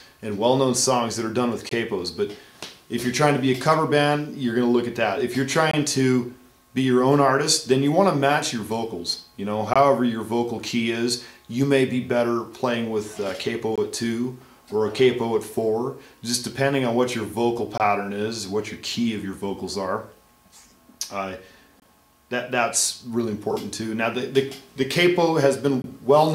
and well-known songs that are done with capos, but if you're trying to be a cover band, you're going to look at that. If you're trying to be your own artist, then you want to match your vocals. You know, however your vocal key is, you may be better playing with a uh, capo at two or a capo at four, just depending on what your vocal pattern is, what your key of your vocals are. Uh, that, that's really important too. Now, the, the, the capo has been well